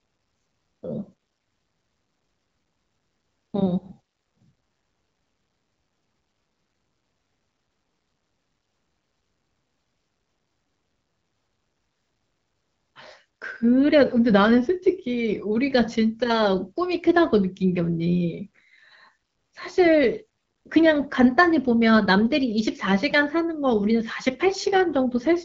어, 어. 그래. 근데 나는 솔직히 우리가 진짜 꿈이 크다고 느낀 게 언니. 사실 그냥 간단히 보면 남들이 24시간 사는 걸 우리는 48시간 정도 살 수